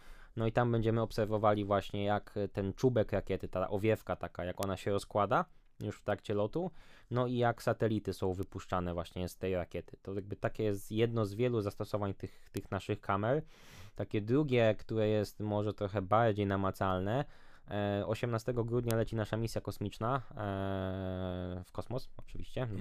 No i tam będziemy obserwowali właśnie jak ten czubek rakiety, ta owiewka taka, jak ona się rozkłada już w trakcie lotu, no i jak satelity są wypuszczane właśnie z tej rakiety. To jakby takie jest jedno z wielu zastosowań tych, tych naszych kamer. Takie drugie, które jest może trochę bardziej namacalne, 18 e, grudnia leci nasza misja kosmiczna e, w kosmos, oczywiście, no bo